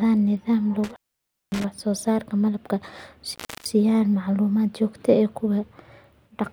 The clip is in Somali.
nidaam lagu wax soo saarka malabka oo siiyaan macluumaad joogto ah kuwa